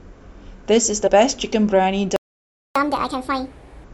this is the best Chicken Briyani Dum that I can find